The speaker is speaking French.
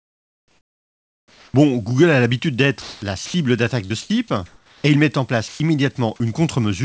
Bon, Google a l'habitude d'être la cible d'attaque de ce type, et ils mettent en place immédiatement une contre-mesure